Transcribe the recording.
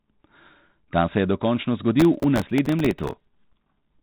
Ta se je dokončno zgodil v naslednjem letu.